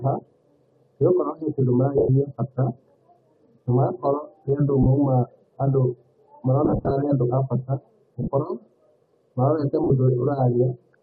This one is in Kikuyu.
nĩgũkorwo hena kĩndũ mararĩrĩ gĩabata na magakorwo nĩ andũ mauma andũ maronekana nĩandũ a bata, gũkorwo marorete mũndũ araria